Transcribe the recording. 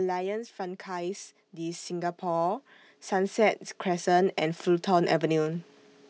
Alliance Francaise De Singapour Sunsets Crescent and Fulton Avenue